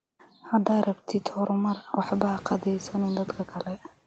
Hada rabtid xormaar waxba haqadeysanin dadka kale.